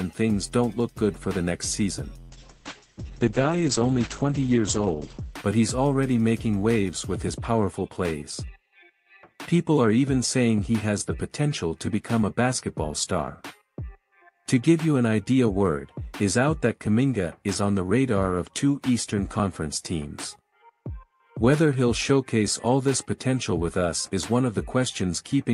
and things don't look good for the next season. The guy is only 20 years old, but he's already making waves with his powerful plays. People are even saying he has the potential to become a basketball star. To give you an idea word, is out that Kuminga is on the radar of two Eastern Conference teams. Whether he'll showcase all this potential with us is one of the questions keeping